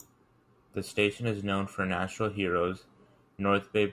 The station is known for Natural Heroes, North Bay